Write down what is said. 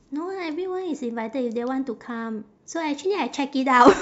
no lah everyone is invited if they want to come so actually I check it out